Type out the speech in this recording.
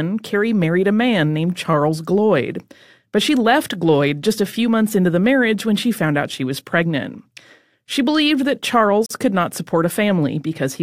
Carrie married a man named Charles Gloyd. But she left Gloyd just a few months into the marriage when she found out she was pregnant. She believed that Charles could not support a family because he